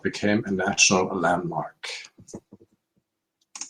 became a national landmark.